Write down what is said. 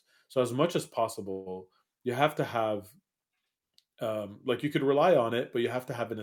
So as much as possible, you have to have um, like you could rely on it, but you have to have an